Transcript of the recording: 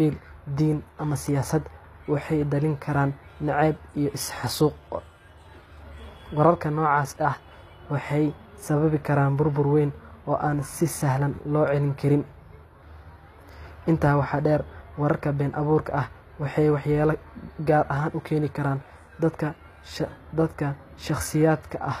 diin, ama siyaasad, waxay dhalin kartaa nacayb iyo is-xasuuq. Wararka noocaas ah waxay sababi karaan burbur weyn oo aan si sahal ah loo xallin karin. Intaa waxaa dheer, wararka been abuurka ah waxay waxyeello gaar ah u keeni karaan dadka shakhsiyaadka ah.